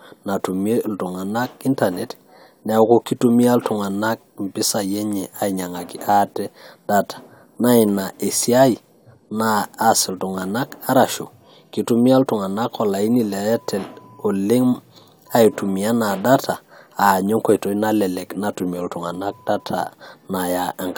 natumie iltung'anak internet neku kitumia iltung'anak impisai enye ainyiang'aki ate data naa ina esiai naas iltung'anak arashu kitumia iltung'anak olaini le airtel oleng aitumia enaa data aninye enkoitoi nalelek natumie iltung'anak data naya